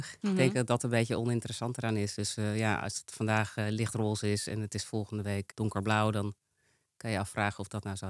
Ik mhm. denk dat dat een beetje oninteressant eraan is. Dus eh, ja, als het vandaag eh, lichtroze is en het is volgende week donkerblauw, dan kan je afvragen of dat nou zo